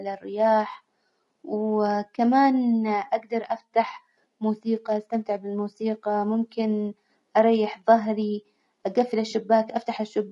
الرياح، وكمان أجدر أفتح موسيقى، أستمتع بالموسيقى، ممكن أريح ظهري، أجفل الشباك، أفتح